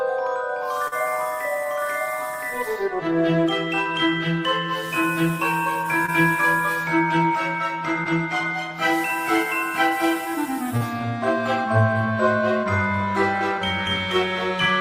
on.